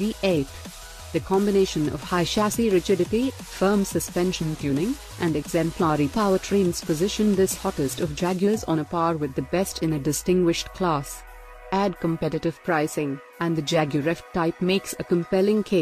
V8. The combination of high chassis rigidity, firm suspension tuning, and exemplary powertrains position this hottest of Jaguars on a par with the best in a distinguished class. Add competitive pricing, and the Jaguar F-Type makes a compelling